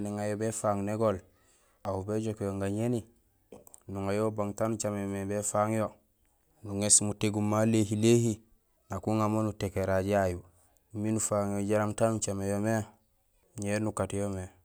éŋa yo béfaaŋ négol aw béjok yo gañéni nuŋa yo ubang taan ucaméén mé béfaaŋ yo nuŋéés mutégum maléhi léhi nak uŋa mo nuték éraaj yayu miin ufaaŋ yo jaraam taan ucaméén yo mé ñé nukat yo mé